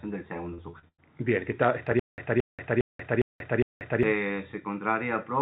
del segundo sujeto. Bien, que estaría eh, se encontraría